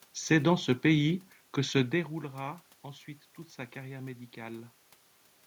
C'est dans ce pays que se déroulera ensuite toute sa carrière médicale.